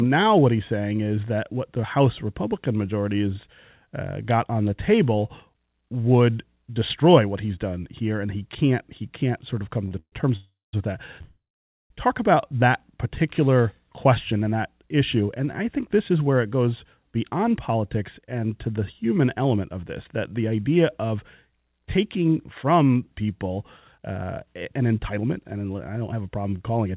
now what he's saying is that what the House Republican majority has uh, got on the table would destroy what he's done here, and he can't he can't sort of come to terms with that. Talk about that particular question and that issue, and I think this is where it goes beyond politics and to the human element of this. That the idea of taking from people uh, an entitlement, and I don't have a problem calling it